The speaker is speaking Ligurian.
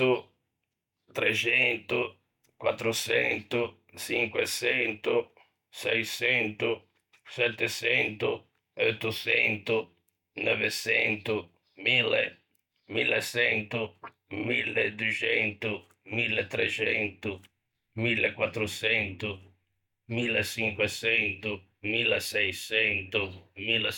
300, 400, 500, 600, 700, 800, 900, 1000, 1100, 1200, 1300, 1400, 1500, 1600,